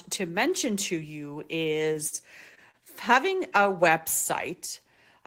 to mention to you is having a website